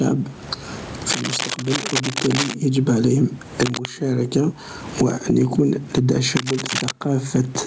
الشعب في المستقبل و بالتالي يجب عليهم المشتركة و ان يكون لدى الشباب ثقافة